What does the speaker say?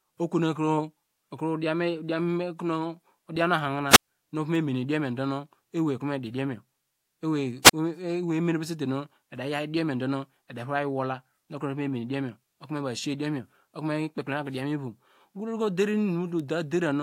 okonu odian mu ohahina donu me mene idiom yor donu ewei emene vresete nu edevayi wola okonu evo me mene idiom yor ma mu ikpe kpilem imaki dian muivom uder inumnu